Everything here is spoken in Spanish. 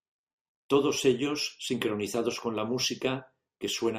Todos ellos sincronizados con la música que suena